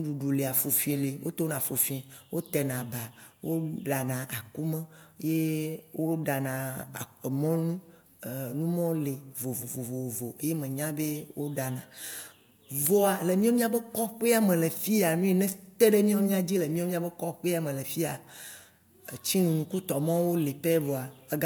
ŋɖuɖu yi lea fufu li wo tona fufui, wo tena ba, wo ɖana akume, ye wo ɖana mɔlu. Numɔwo li vovovovo ye me nya be wò ɖana. Vɔa le mìawo mìabe koƒea me le fiya, nu yi ne te ɖe mìa dzi le mìɔ mìabe kɔƒea me le fiya, etsi nunu kudo tɔ mɔwo li pɛ voa, ega